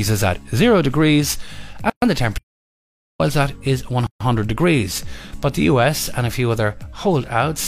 freezes at 0 degrees and the temperature boils at is 100 degrees. But the US and a few other holdouts,